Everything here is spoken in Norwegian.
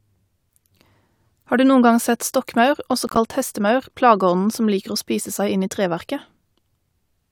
Har du noen gang sett stokkmaur, også kalt hestemaur, plageånden som liker å spise seg inn i treverket?